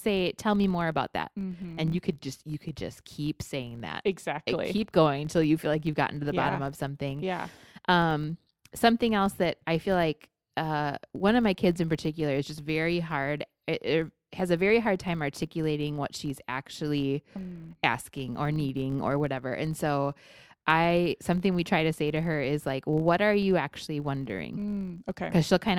say, tell me more about that, mm-hmm. and you could just you could just keep saying that exactly, keep going until you feel like you've gotten to the yeah. bottom of something. Yeah. Um, something else that I feel like uh, one of my kids in particular is just very hard. It, it, has a very hard time articulating what she's actually mm. asking or needing or whatever. And so I something we try to say to her is like, well, what are you actually wondering? Mm, okay. Because she'll kind